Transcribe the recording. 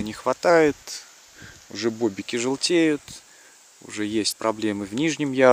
не хватает, уже бобики желтеют уже есть проблемы в нижнем